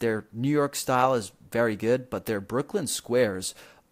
Their New York style is very good, but their Brooklyn squares